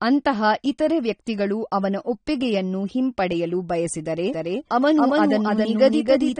ಅಂತಹ ಇತರೆ ವ್ಯಕ್ತಿಗಳು ಅವನ ಒಪ್ಪಿಗೆಯನ್ನು ಹಿಂಪಡೆಯಲು ಬಯಸಿದರೆ ಅವನು ಅದನ್ನು ನಿಗದಿತ